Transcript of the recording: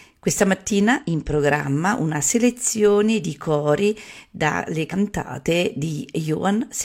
Questa mattina in programma una selezione di cori dalle cantate di Johann